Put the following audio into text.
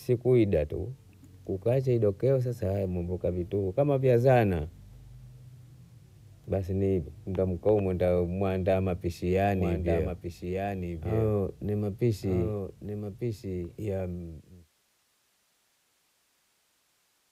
sikuida tu kukiacha kudokea sasa vituhu kama vya zana basi ndo kwau na mwana mapishi yani vyeo ni mapishi yam- yamchee ya kupika ubwabwa